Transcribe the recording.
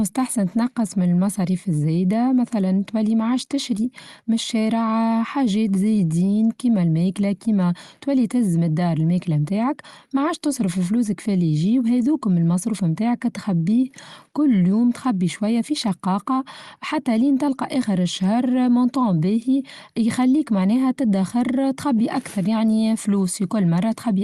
المستحسن تنقص من المصاريف الزايدة مثلا تولي معاش تشري من الشارع حاچات زايدين كيما الماكلة كيما تولي تهز من الدار الماكلة بتاعك معادش تصرف فلوسك فلي يجي هادوكوم المصروف نتاعك تخبيه كل يوم تخبي شوية في شقاقة حتى لين تلقى آخر الشهر مونتون باهي يخليك معناها تدخر تخبي أكثر يعني فلوس في كل مرة تخبي